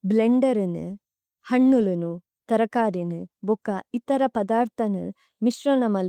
ഭ്ലേന്ദേരിനു, ഹന്നുലുനു, ഥരകരിനു ബുക ഇഥര പദര്ഥനു മിസ്രന